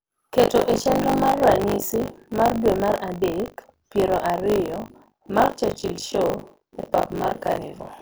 keto e chenro mar ranyisi mar dwe mar adek piero ariyo mar churchil show e pap mar kanivore